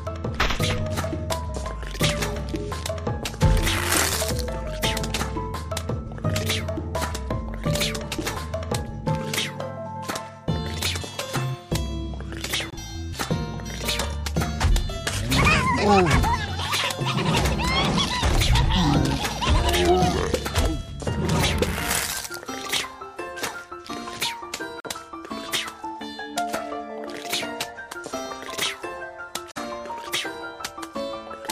Oh.